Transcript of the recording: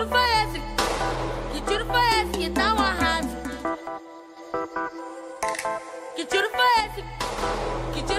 foi esse? Que tiro foi esse que dá uma arraso? Que tiro foi esse? Que tiro